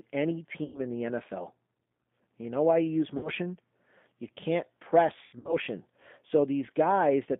any team in the NFL. You know why you use motion? You can't press motion. So these guys that